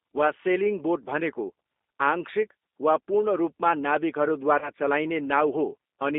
वा sailing boat भनेको आंशिक वा पूर्ण रूपमा नाविकहरूद्वारा चलाइने नाउ हो अनि